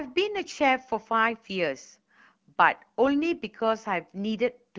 been a chef for five years but only because I needed to